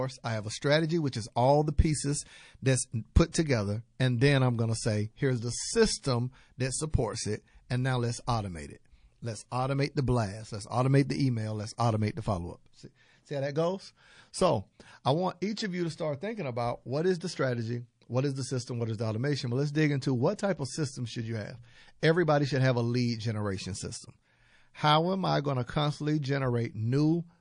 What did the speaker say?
I have a strategy, which is all the pieces that's put together. And then I'm going to say, here's the system that supports it. And now let's automate it. Let's automate the blast. Let's automate the email. Let's automate the follow up. See how that goes? So I want each of you to start thinking about what is the strategy, what is the system, what is the automation. Well, let's dig into what type of system should you have. Everybody should have a lead generation system. How am I going to constantly generate new